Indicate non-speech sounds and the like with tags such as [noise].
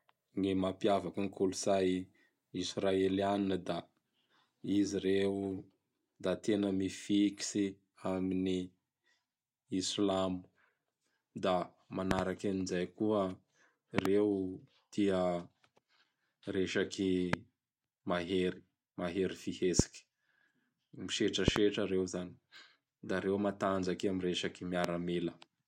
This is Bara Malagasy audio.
Gny mampiavaky gn kolotsay Israelianina da izy reo da tena mifikitsy amin'i Islamo. Da manaraky an'izay koa reo tia [noise] ny resaky [noise] mahery mahery fihetsiky. Misetrasetra reo zany. [noise] Da reo matanjaky am resaky miaramila.